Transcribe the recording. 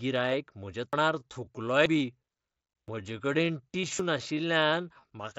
गिरायक म्हज्या तोंडार थुकलोय बी. म्हजेकडेन टिश्यू नाशिल्ल्यान म्हाका